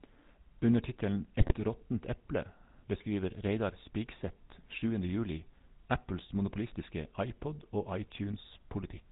Under tittelen "Et råttent eple" beskriver Reidar Spigseth 7. juli Apples monopolistiske iPod- og iTunes-politikk.